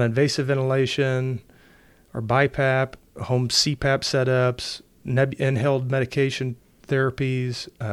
invasive ventilation or BiPAP, home CPAP setups, neb- inhaled medication therapies, uh,